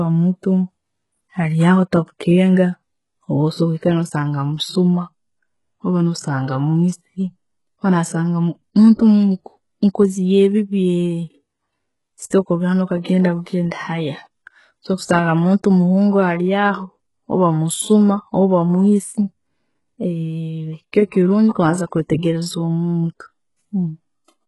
muto, alyaho takukenga, osobore kusanga musuma orba no sanga mwisi, nosanga muntu mukozi webibi. Tosobora okagenda bugenda, okusobora kusanga muntu muhunga alya aho orba musuma, mwisi, kyo kirungi kubanza kwetegereza omuntu.